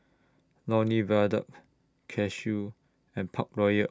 Lornie Viaduct Cashew and Parkroyal